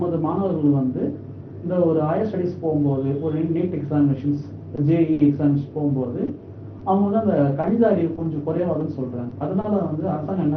நமது மாணவர்கள் வந்து இந்த ஒரு ஹையர் ஸ்டடீஸ் போகும்போது ஒரு நீட் எக்ஸாமினேஷன்ஸ் ஜேஇ எக்ஸாம்ஸ் போகும்போது அவங்க வந்து அந்த கணித அறிவு கொஞ்சம் குறைவாகுன்னு சொல்கிறாங்க அதனால் வந்து அரசாங்கம் என்ன